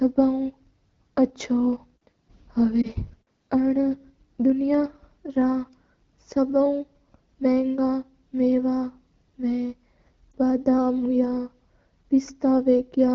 सबव मेनगे मावा बादाम रा हवा हा। एना दुनिया मा गनी मेंगा मेंग मावा हवा